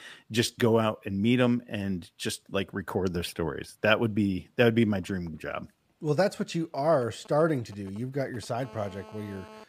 just go out and meet them and just like record their stories. That would be that would be my dream job. Well, that's what you are starting to do. You've got your side project where you're